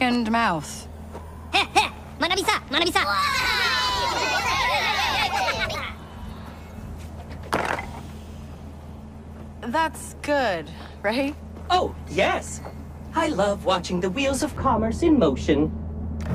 mouth. Manabisa! Manabisa! That's good, right? Oh, yes. I love watching the wheels of commerce in motion.